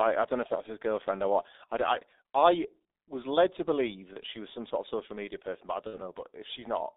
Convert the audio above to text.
Like, I don't know if that was his girlfriend or what. I, I, I was led to believe that she was some sort of social media person, but I don't know. But if she's not,